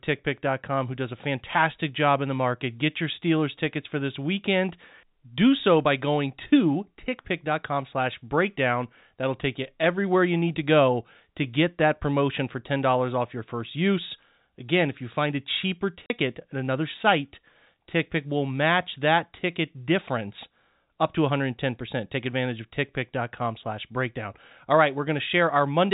tickpick.com, who does a fantastic job in the market. Get your Steelers tickets for this weekend. Do so by going to tickpick.com slash breakdown. That'll take you everywhere you need to go to get that promotion for $10 off your first use. Again, if you find a cheaper ticket at another site, TickPick will match that ticket difference up to 110%. Take advantage of tickpick.com slash breakdown. All right, we're going to share our Monday